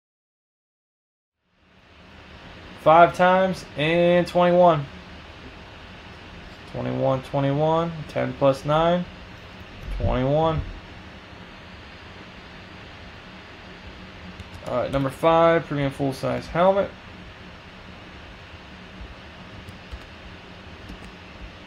me. Three, four, five times, and 21. 21, 21, 10 plus 9, 21. All right, number five, premium full-size helmet.